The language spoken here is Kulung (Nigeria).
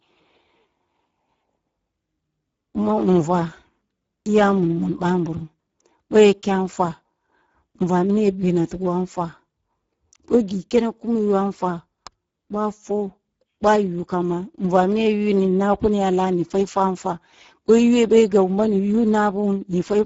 kuma nvuah iya wuni mun ɓamburum ɓoh ya kyah nfwah nvuah mini ya bina tigho a nfwa, ɓoh ghi kene kumo yo a nfwah ɓoha fwoh ɓah yo kham ba nvuah mini ya yuh ni nnah kuni a lah ni fwah a nfwah, ɓoh iyu’ah ɓoh i gabwun ba na iyu na bi wun ni fweh a